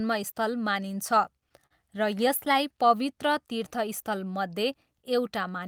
जन्मस्थल मानिन्छ र यसलाई पवित्र तीर्थस्थलमध्ये एउटा